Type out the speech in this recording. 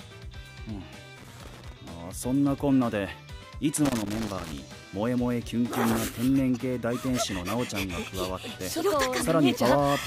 うんあそんなこんなでいつものメンバーに萌え萌えキュンキュンな天然系大天使のなおちゃんが加わってさらにパワーアッ